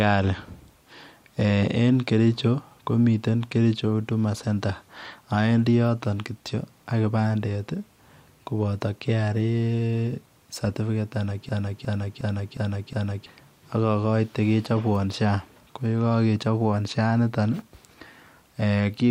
serikali en kericho komiteen kericho huduma center awendii yotoon kityoi ak kipandet ii kobata [kenya revenue authority pin] anan ak agoitei kechabwaan [social health authority] ko ye kakechapwaan [social health insurance]